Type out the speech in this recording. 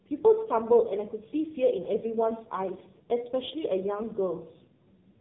people stumbled and I could see fear in everyone's eyes especially a young girl's